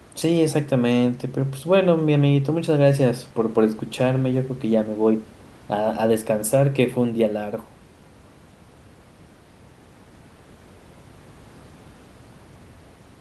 sí, exactamente. Pero pues bueno, mi amiguito, muchas gracias por, por escucharme. Yo creo que ya me voy a, a descansar, que fue un día largo.